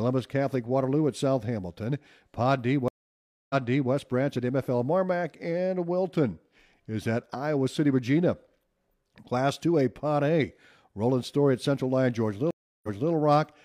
Columbus Catholic Waterloo at South Hamilton, Pod D, West Branch at MFL MarMac and Wilton is at Iowa City, Regina. Class 2A Pod A, Roland Story at Central Lyon, George Little Rock,